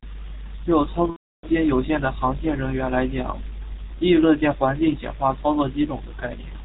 就操作间有限的航舰人员来讲亦乐见环境简化操作机种的概念。